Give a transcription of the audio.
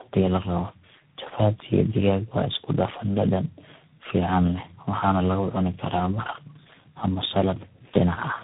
haddii la rabo. Chapati iyo digaag waa isku dhafan dhadhan fiican leh, waxaana lagu cuni karaa maraqa ama saladh dhinac ah.